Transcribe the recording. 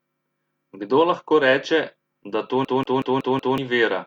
Kdo lahko reče, da to ni vera?